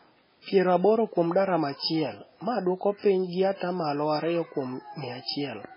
pier aboro kuom daram achiel, ma dwoko piny gi ata malo ariyo kuom mia achiel.